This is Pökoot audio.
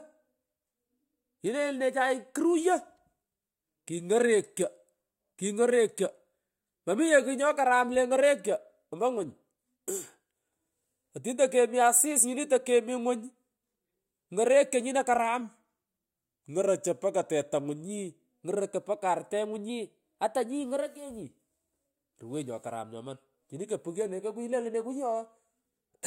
ilenyi nechay kuruyo kingerecho kingokekyo moming kugh nyokkaram le ngorekyo omeo ngwan otini tokomi asis muyini tokomi ngwun ngorekyo nyini karam ngorochey mpaka tetangunyi ngoroka mbaka aitengunyili atanyi ngorokenyi ruwenyi nyo karam nyoman ni kopuonyo nekokungi ilonyi rukokunyi